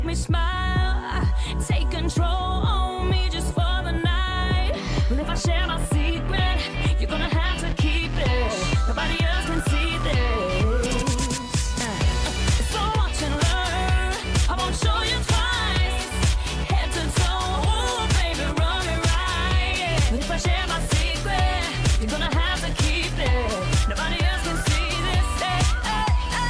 make me smile. Take control of me just for the night. And if I share my secret, you're gonna have to keep it. Nobody else can see this. So I won't show you twice. Head to toe, baby, run it right. And if I share my secret, you're gonna have to keep it. Nobody else can see this.